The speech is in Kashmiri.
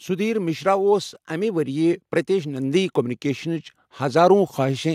سُدھیٖر مشرا اوس امی ؤریہِ، پِرتِیش ننٛدی کٔمیٛونِکیشنٛزچہِ 'ہَزاروں خواہِشیں